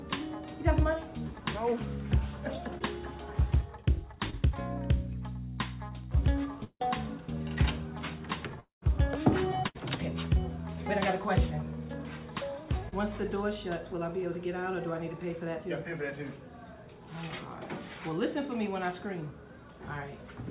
has money? No. okay, but I got a question. Once the door shuts, will I be able to get out or do I need to pay for that too? Yeah, pay for that too. Oh, well, listen for me when I scream. All right.